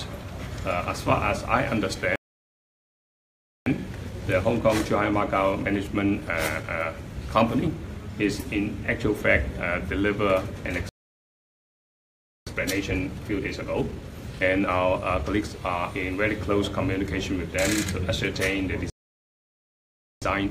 Uh, as far as I understand, the Hong Kong Zhuhai Macau Management Company is in actual fact uh, delivered an explanation a few days ago. And our uh, colleagues are in very close communication with them to ascertain the design